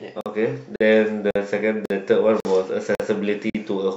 okay then the second the third one was accessibility to a